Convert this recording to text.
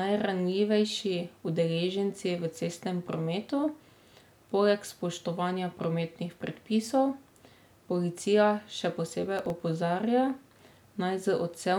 najranljivejši udeleženci v cestnem prometu, poleg spoštovanja prometnih predpisov, policija še posebej opozarja naj z